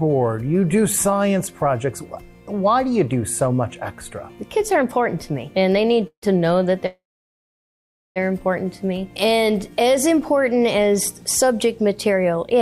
scoreboard, you do science projects. Why do you do so much extra? The kids are important to me, and they need to know that they're important to me. And as important as subject material